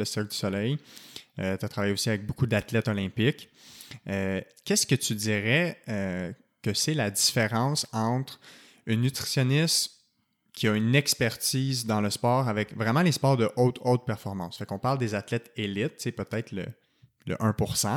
le Cercle du Soleil. Euh, tu as travaillé aussi avec beaucoup d'athlètes olympiques. Qu'est-ce que tu dirais que c'est la différence entre une nutritionniste qui a une expertise dans le sport avec vraiment les sports de haute, haute performance. Fait qu'on parle des athlètes élites, c'est peut-être le, 1%,